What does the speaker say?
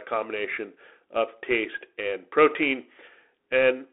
combination of taste and protein. And